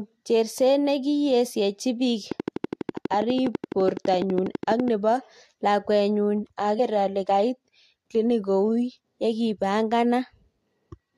cherset nesikisyechin pikk arip. portonyu ak nepo. lakwet nenyuu ager ale kait klinik kou yekipanganat.